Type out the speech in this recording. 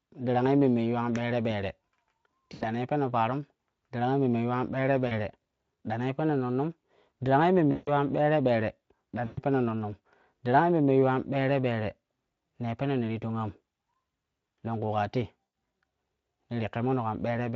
darang ye memme yuwan ɓere ɓere tida nei peno parom, darang ye memme yuwan ɓere ɓere tiɗa nei peno nonnonu, darang ye menme yuwan ɓere ɓere tida peno nonnonu, darang ye memme yuwan ɓere ɓere nei peno neti tongam longku kaa te ne ti kemono ka ɓere